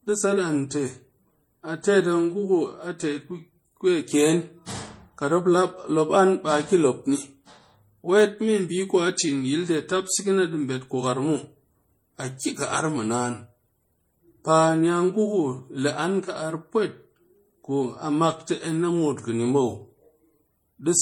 di sat an te a tet a ngu ku a tet ku keen. Kat mop lop an ɓe a ki lop ni, weet bii ku a cin yil ɗee ɓe tap siki na di beet kwakar muw. A ki khi ar mɨ naan, be a ni a ngu ku le an kɨ ar pwet, ku a mak tɨ enn na muut khi ni muw. Di